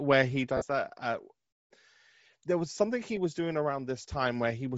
where he does that. Uh, there was something he was doing around this time where he was